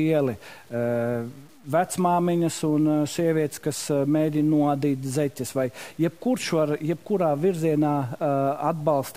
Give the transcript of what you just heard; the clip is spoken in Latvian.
lieli vecmāmiņas un sievietes, kas mēģina noadīt zeķes, vai jebkurš var jebkurā virzienā atbalstīt